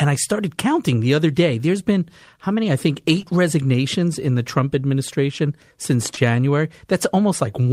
And I started counting the other day. There's been how many? I think eight resignations in the Trump administration since January. That's almost like